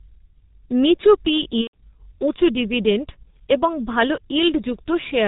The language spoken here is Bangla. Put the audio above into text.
নিচু পি উঁচু ডিভিডেণ্ড, এবং ভাল, ইল্ডযুক্ত শেয়ার